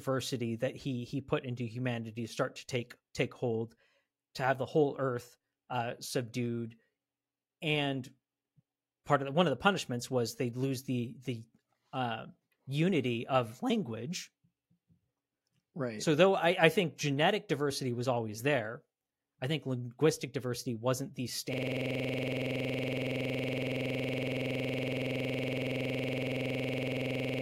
diversity that he he put into humanity to start to take take hold, to have the whole earth uh, subdued, and part of the, one of the punishments was they'd lose the the uh, unity of language. Right. So though I, I think genetic diversity was always there, I think linguistic diversity wasn't the standard